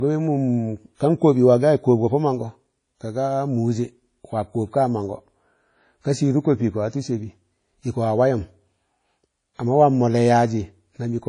wọ mụm gan kọọb ị wa gajị kọọbgọ pọ mangọ, ka gaa mụje wa kọọb ka mangọ ka sịrụkọ pi ka watu sabị ịkọ wa wayọm amma wa mọlle yajị nam ịkọ